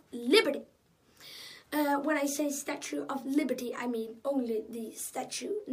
Liberty. Uh, when I say Statue of Liberty, I mean only the statue,